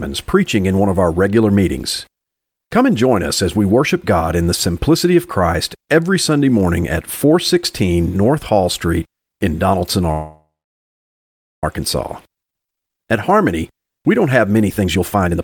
preaching in one of our regular meetings. Come and join us as we worship God in the simplicity of Christ every Sunday morning at 416 North Hall Street in Donaldson, Arkansas. At Harmony, we don't have many things you'll find in the